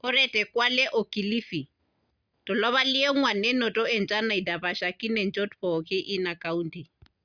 Ore te Kwale o Kilifi, tolapa liong`uan nenoto enchan naidapashekine nchot pooki ina kaunti.